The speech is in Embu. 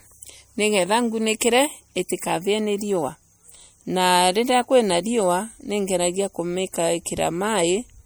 nigetha nganikire itikarie ni riua ningeragia kumikira ikira mai